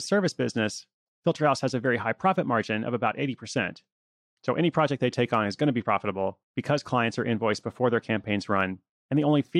service business, Filterhouse has a very high profit margin of about 80%. So any project they take on is going to be profitable because clients are invoiced before their campaigns run, and the only fees